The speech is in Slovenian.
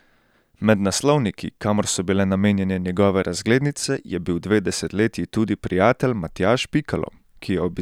Med naslovniki, kamor so bile namenjene njegove razglednice, je bil dve desetletji tudi prijatelj Matjaž Pikalo, ki je ob